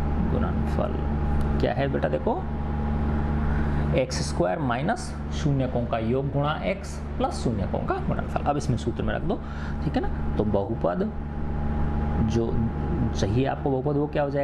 गुणनफल क्या है बेटा देखो एक्स स्क्वायर माइनस शून्यकों का योग गुणा एक्स प्लस शून्यकों का गुणनफल अब इसमें सूत्र में रख दो ठीक है ना तो बहुपद जो चाहिए आपको बहुपद वो क्या हो